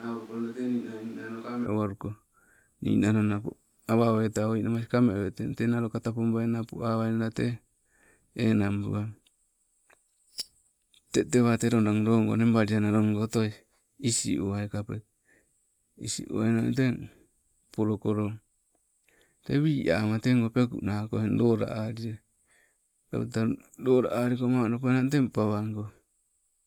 naulukonna ninang ninanno kame umauko, ninalo nappo awa aweta oh niinamas kameui teng tee naloka tabo bai napuawainna tee enang buai. Te tewa telodago nebali ainalogo otoi, isi owai kape, isi owainang otoi, isi owai kape, isi owainang teng polokolo tee wii ama tego pekunako lola aliai peuta lola aliko, madopuwainang, teng pawango